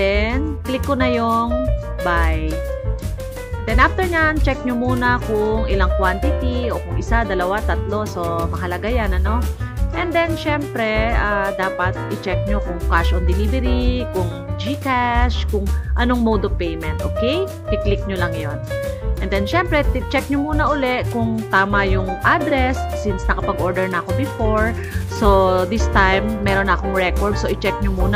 then, click ko na yung buy. Then after nyan, check nyo muna kung ilang quantity o kung isa, dalawa, tatlo. So, mahalaga yan, ano? And then, syempre, uh, dapat i-check nyo kung cash on delivery, kung GCash, kung anong mode of payment, okay? I-click nyo lang yon Then, syempre, check nyo muna uli kung tama yung address since nakapag-order na ako before. So, this time, meron na akong record. So, i-check nyo muna.